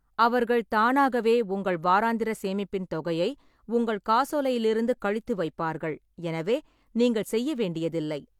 அவர்கள் தானாகவே உங்கள் வாராந்திர சேமிப்பின் தொகையை உங்கள் காசோலையிலிருந்து கழித்து வைப்பார்கள், எனவே நீங்கள் செய்ய வேண்டியதில்லை.